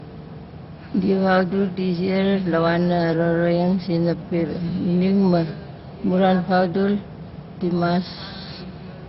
dia vaudul di ziar la wana roroang sina piran ma mun ran vagdul di mas-